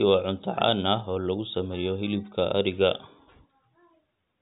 waa cunto caan ah oo lagu sameeyo hilibka ariga.